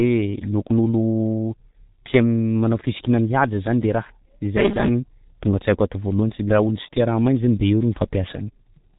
hoe lokon'olo tia manao fisikina mihaja zany le raha, zay zany tonga an-tsaiko ato voalohany, ts- raha olo tsy tia mainty zany de io ro fampiasany.